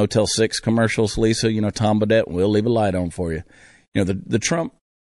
Motel Six commercials, Lisa. You know, Tom Baudet, we'll leave a light on for you. You know, the the Trump